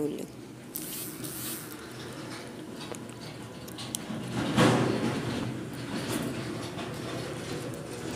oleng'.